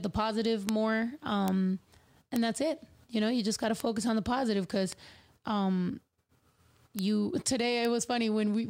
the positive more, um, and that's it. You know, you just got to focus on the positive because um, you today it was funny when we